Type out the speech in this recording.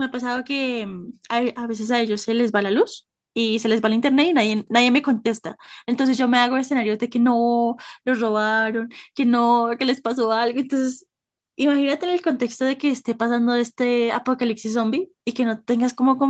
me ha pasado que mm, a, a veces a ellos se les va la luz. Y se les va el internet y nadie, nadie me contesta. Entonces yo me hago escenarios de que no, los robaron, que no, que les pasó algo. Entonces, imagínate en el contexto de que esté pasando este apocalipsis zombie y que no tengas cómo